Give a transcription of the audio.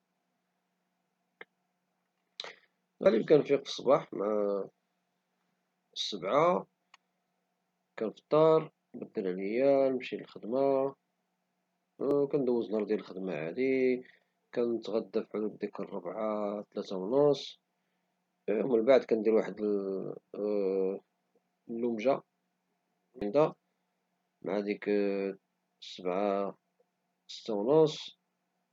الغالب كنفيق الصباح مع السابعة كتفطر نبدل علي كنمشي للخدمة او كندوز نهار ديال الخدمة عادي كنتغدى في حدود ديك الرابعة الثالثة ونص او من بعد كندير واحد الوجبة ميريندا مع ديك السابعة الستة ونص